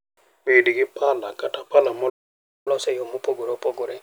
Bed gi pala kata pala molos e yo mopogore opogore.